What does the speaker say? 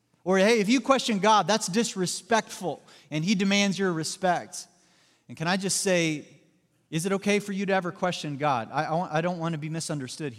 Or, hey, if you question God, that's disrespectful and He demands your respect. And can I just say, is it okay for you to ever question God? I, I don't want to be misunderstood